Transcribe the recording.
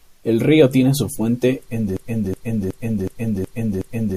El río tiene su fuente en